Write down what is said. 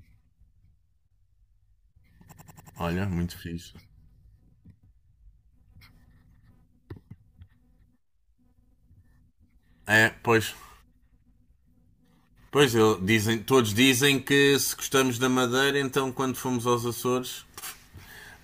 Olha, muito fixe. É, pois, Pois, ele- dizem, todos dizem que se gostamos da Madeira, então quando fomos aos Açores,